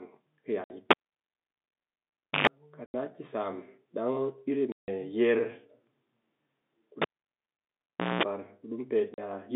ki ya yit kat na ki sam dang iri yiyir ku kɨbar, ku mop di pet ni a